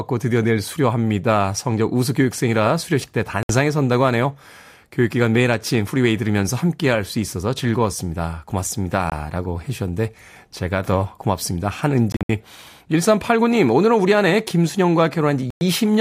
드디어 내일 수료합니다. 성적 우수 교육생이라 수료식 때 단상에 선다고 하네요. 교육기간 매일 아침 프리웨이 들으면서 함께 할 수 있어서 즐거웠습니다. 고맙습니다. 라고 해주셨는데 제가 더 고맙습니다. 한은진님. 1389님, 오늘은 우리 아내 김순영과 결혼한 지 20년